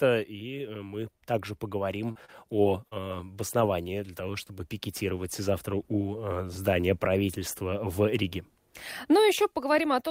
и э, мы также поговорим о обосновании для того, чтобы пикетировать завтра у здания правительства в Риге. Ну, еще поговорим о том,